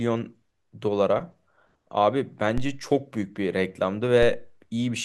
milyon dolara. Abi bence çok büyük bir reklamdı ve iyi bir